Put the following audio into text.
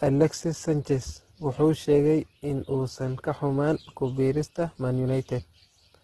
Alexis Sanchez wuxuu sheegay in uusan ka xumaan ku biirista Man Utd.